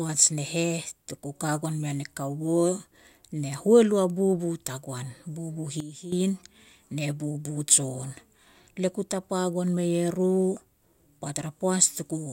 poaj ne heh, tuku ka goan mean e kaua, ne hualu a bubu tagoan, bubu hihin ne bubu jon. Lia ku tapa gon mei e ru ba tara poaj